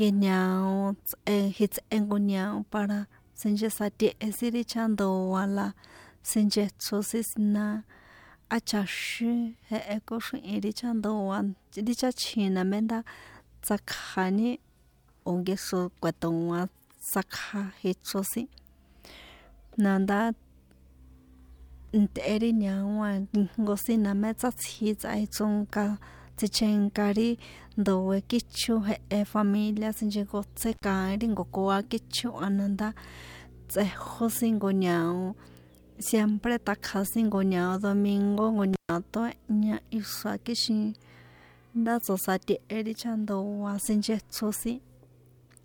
ñao tsꞌe jitsꞌe jnko ñao para sinchesátehe ri chájan ndoa la sinchechro sin siná á chaxín jehe kóxríhi̱n ri chájan ndoa̱ ri cháchjin mé ndá tsjákja ní? Nkexro kuetoaan tsákja ichro sin na ndá nn tꞌe ri ñao a ijnko sin na mé sátsji tsꞌajichronka tsichenka ri ndoe kícho jehe familia sinchenkotsé kaín ri nko̱koa kícho a na ndá tsꞌejó jnko ñao siempre takja sin jnko ñao domingo jnko ñao toéhña ixra̱ kixin ndá tso̱satehe ri chajandoa sinchechro sin